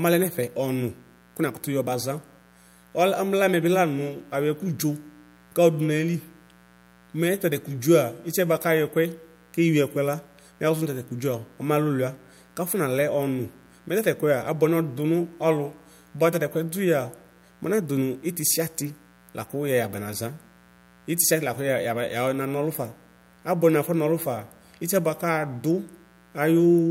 ɔmalɛ nɛfɛ ɔnʋ kʋnakʋtʋ yɔbaza ɔlɛ ɔma lamɛ bila mʋ ayɔ ɛkʋ dzo kɔdʋ nayili mɛ tatɛkʋ dzoa itiɛ bʋakayɔ ɛkʋɛ kewia ekʋela yakɔsʋ nʋ tatɛ dzoea ɔmalʋ luia kafɔ nalɛ ɔnʋ mɛ tatɛkʋɛ a abʋɛ nɔdʋ nʋ ɔlʋ bʋa tatɛkʋ dʋyɛa nɔnadʋnʋ iti sia iti lakʋ yɛ yabanaza iti sia iti lakʋ yɛ yabanana ɔlʋ fa abʋɛ nafɔ naɔlʋ fa itiɛ bʋaka dʋ ayʋ